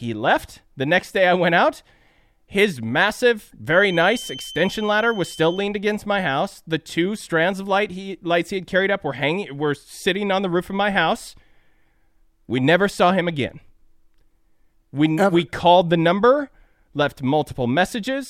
He left. The next day I went out. His massive, very nice extension ladder was still leaned against my house. The two strands of light he lights he had carried up were hanging were sitting on the roof of my house. We never saw him again. We Ever. we called the number, left multiple messages,